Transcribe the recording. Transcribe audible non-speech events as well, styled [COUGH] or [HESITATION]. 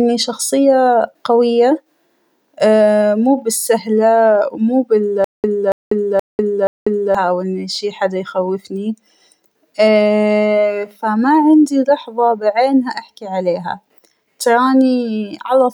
إنى شخصية قوية ، اا- مو بس سهلة ، مو بال أو إن شى حدا يخوفنى ، [HESITATION] فما عندى لحظة بعينها أحكى عليها ، ترانى على